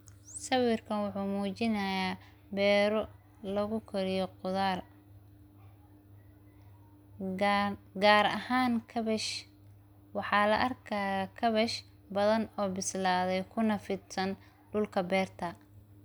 sawiirkan wuxuu muujinayaa beeru lagu koriyo qudaar. Gaar ahaan, kabash waxaa la arkay kabash badan oo bisiladay kuna fidsan dhulka beerta.